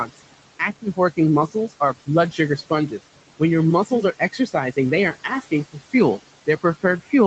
Active working muscles are blood sugar sponges. When your muscles are exercising, they are asking for fuel. Their preferred fuel